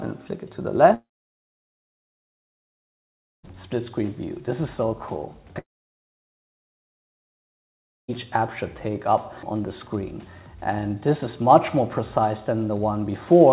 and flick it to the left, split screen view. This is so cool. I each app should take up on the screen. And this is much more precise than the one before.